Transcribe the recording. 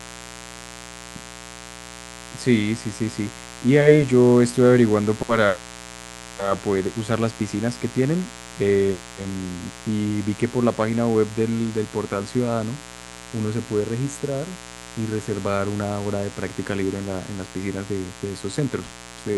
Sí, sí, sí, sí. Y ahí yo estuve averiguando para para poder usar las piscinas que tienen. eh, em, y vi que por la página web del, del portal Ciudadano uno se puede registrar y reservar una hora de práctica libre en la- en las piscinas de, de esos centros. De